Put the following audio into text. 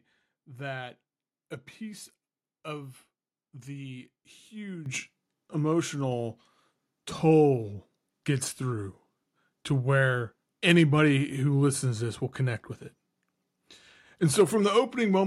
that a piece of the huge emotional toll gets through to where anybody who listens to this will connect with it. And so from the opening